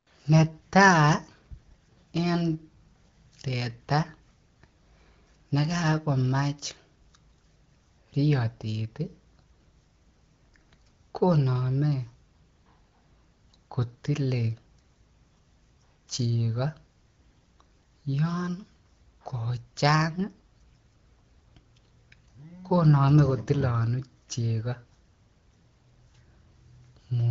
Netai en teta nekakomach riyotet ii konome kotile chego, yan kochany ii konome kotilonu chego